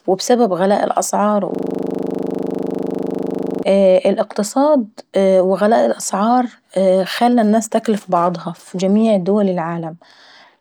وبسبب غلاء الأسعار الاقتصاد وغلاء الأسعار خلا الناس تاكل ف بعضيها اف جميع دول العالم.